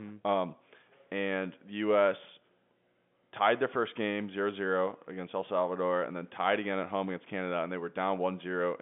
Mm-hmm. Um, and the U.S. tied their first game 0 0 against El Salvador and then tied again at home against Canada. And they were down 1 0 in